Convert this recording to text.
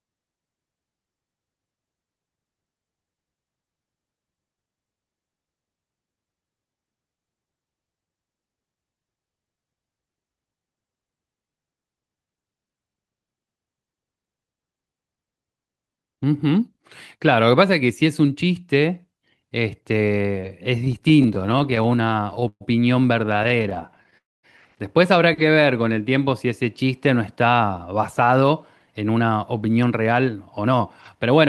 Ujú. Claro, lo que pasa es que si es un chiste, este, es distinto, ¿no? Que una opinión verdadera. Después habrá que ver con el tiempo si ese chiste no está basado en una opinión real o no. Pero bueno,